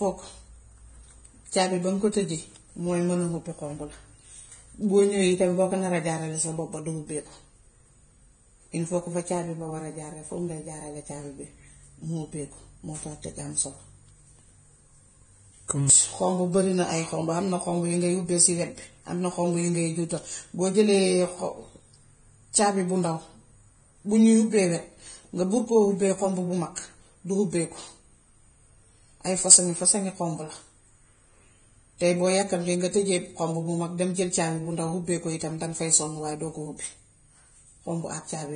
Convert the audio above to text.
faut que caabi baŋ ko tëjee mooy man a hubbi xomb la. Boo ñówee hitam boo ko naree jaarele sa bob ba du hubbeeku. Il faut que fa caabi ba war a jaar rekk foofu ngay jaarale caabi bi, mu ubbeeku. Moo tax tëj ham solo. Xomb barina ay xomb. Am na xomb yi ngay hubbee si wet bi, am xomb yi ngay juutal. Boo jëlee caabi bu ndaw bi ñuy hubbee wet, nga bugg koo hubbee xomb bu mag du hubbeeku; ay fosoŋi fasoŋi xomb la. Tay boo yàkkamtee nga tëjee xomb bu mag dem jël caabi bu ndaw dem hubbee ko yitam, daŋ fay sonnu waaye doo ko hubbi. Xomb ak caabeem